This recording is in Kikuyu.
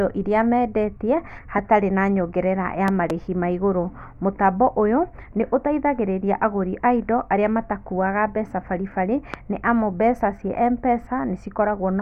irĩa mendetie hatarĩ na nyongerera ya marĩhi maigũrũ. Mũtambo ũyũ nĩ ũtethagĩrĩa agũri a indo arĩa matakuaga mbeca bari bari, nĩ amu mbeca ciĩ Mpesa nĩcikoragwo na